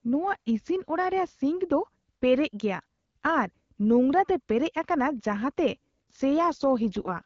ᱱᱚᱶᱟ ᱤᱥᱤᱱ ᱚᱲᱟᱜ ᱨᱮᱭᱟᱜ ᱥᱤᱝᱠ ᱫᱚ ᱯᱮᱨᱮᱪ ᱜᱮᱭᱟ ᱟᱨ ᱱᱳᱝᱨᱟ ᱛᱮ ᱯᱮᱨᱮᱪ ᱟᱠᱟᱱᱟ ᱡᱟᱦᱟᱸᱛᱮ ᱥᱚ ᱥᱮᱭᱟ ᱥᱚ ᱦᱤᱡᱩᱜᱼᱟ ᱾